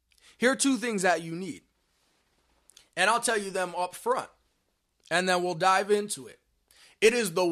Here are two things that you need. And I'll tell you them up front, and then we'll dive into it. It is the